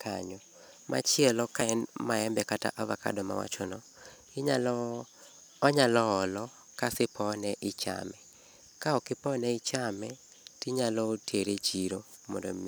kanyo. Machielo ka en maembe kata avakado ma awachono, inyalo onyalo olo kasipone ichame. Ka ok ipone ichame tinyalo tere e chiro mondo mi